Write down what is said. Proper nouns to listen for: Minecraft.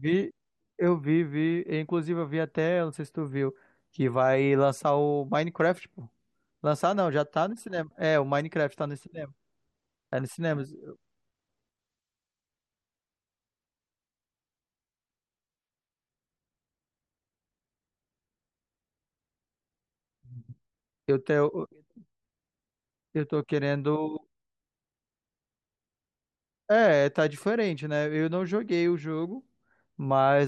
Vi, eu vi, vi. Inclusive, eu vi até, eu não sei se tu viu, que vai lançar o Minecraft, pô. Lançar não, já tá no cinema. É, o Minecraft tá no cinema. Tá no cinema. Eu tenho. Eu tô querendo. É, tá diferente, né? Eu não joguei o jogo, mas